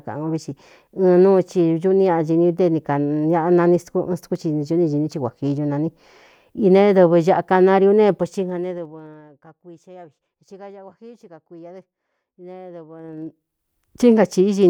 nakaꞌan o ví xi ɨn nuu ti ñuꞌní ñꞌa ñini ú nténi ka ñaꞌa nani stukú ɨn stukú inūꞌní ñiní i kuā jiñu naní inēé dɨvɨ ñaꞌa kanariu neépo cí jan ne dɨvɨ kakuixa iá vi axi ka aꞌa kuā jiú ci kakuia dɨ nedɨvtíngachīꞌí